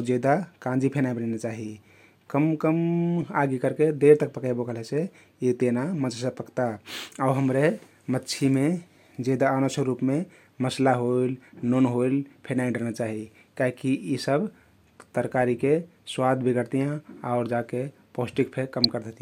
जेदा काँजी फे नाई बनैना चाहि । कम कम आगी करके देर तक पकैबो कहलेसे यी तेना मजासे पक्ता आउ हम्रे मछ्छीमे जेदा अनावश्यक रुपमे मसला होइल, नोन होइल फे नाई डर्ना चाहि काहिकी इ सब तरकारीके स्वाद बिगतरतियाँ आउर जाके पौष्टिक फे कम करदेहतियाँ